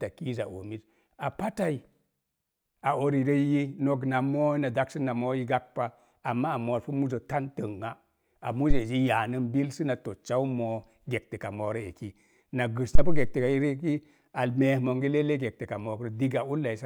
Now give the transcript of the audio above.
kitakiiza oomiz. A patai, a orirəiti no̱k na mo̱o̱ na daksən na mo̱o̱ i gakp pa, amma a mo̱o̱z pu muzə tan təngna, a muzə ezi yanum bil səna tossau mo̱o̱ gəktəka mo̱o̱rə eki. Na gəsna pu gəktəka mo̱o̱kə diga ullaa i